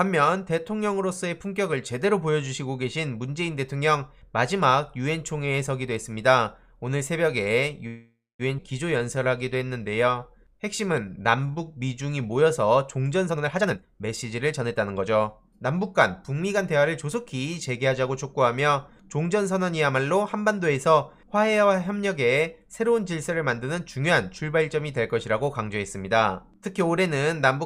반면 대통령으로서의 품격을 제대로 보여주시고 계신 문재인 대통령 마지막 유엔 총회에 서기도 했습니다. 오늘 새벽에 유엔 기조 연설하기도 했는데요. 핵심은 남북 미중이 모여서 종전선언을 하자는 메시지를 전했다는 거죠. 남북 간, 북미 간 대화를 조속히 재개하자고 촉구하며 종전선언이야말로 한반도에서 화해와 협력의 새로운 질서를 만드는 중요한 출발점이 될 것이라고 강조했습니다. 특히 올해는